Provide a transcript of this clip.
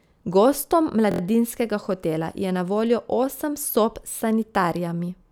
Gostom mladinskega hotela je na voljo osem sob s sanitarijami.